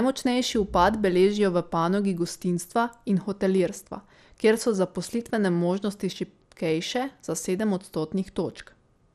Najmočnejši upad beležijo v panogi gostinstva in hotelirstva, kjer so zaposlitvene možnosti šibkejše za sedem odstotnih točk.